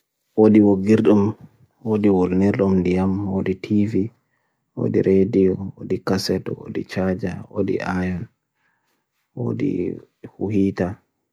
Odi wo girdum, odi wo nirum diyam, odi TV, odi radio, odi cassette, odi charger, odi iron, odi huheeda.